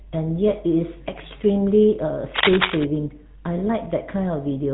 and yet it is extremely a space saving I like that kind of video